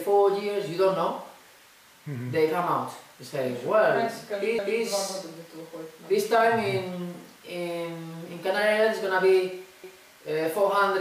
four years, you don't know. Mm -hmm. They come out. It's well, this, this time in, in, in Canarias is going to be uh,